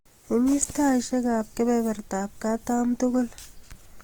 imis taisiek ap kebebertab katam tugul